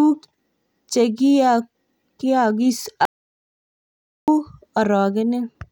che kiakuyaagis, orokonet